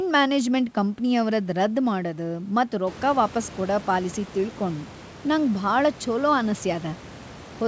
management ಕಂಪ್ನಿಯವ್ರದ್‌ ರದ್ದ್‌ ಮಾಡದು ಮತ್‌ ರೊಕ್ಕಾ ವಾಪಾಸ್‌ ಕೊಡ ಪಾಲಿಸಿ ತಿಳ್ಕೊಂಡ್‌ ನಂಗ ಭಾಳ ಛೊಲೋ ಅನಸ್ಯಾದ,